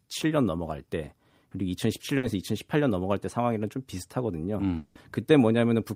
2007년 넘어갈 때 그리고 2017년에서 2018년 넘어갈 때 상황이랑 좀 비슷하거든요. 음. 그때 뭐냐면은